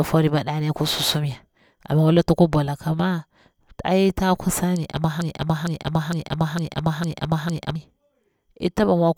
fori maɗani akwa susum ya, amma wala takwa bwala ka ma aita kwasa ni amma hankalari ik taba mwa akwa